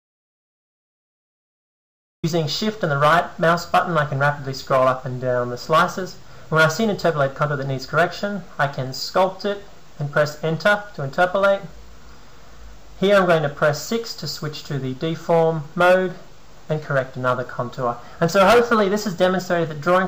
Using Shift and the right mouse button, I can rapidly scroll up and down the slices. When I see an interpolated contour that needs correction, I can sculpt it and press Enter to interpolate. Here I'm going to press 6 to switch to the deform mode and correct another contour. And so hopefully this has demonstrated that drawing